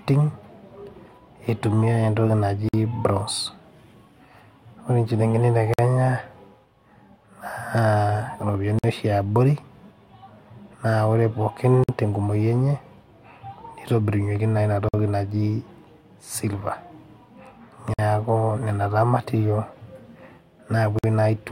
coating eitumiae entoki naji bronze ore inchilingini te kenya naa iropiyiani oshi iabori naa ore pookin tenkumoki enye nitobirunyieki naa inatoki naji silver niaku nena taa material naapuoi naa